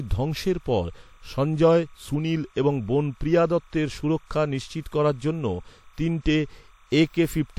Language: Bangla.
ধ্বংসের পর, সঞ্জয়, সুনীল এবং বোন প্রিয়া দত্তের সুরক্ষা নিশ্চিত করার জন্য তিনটি একে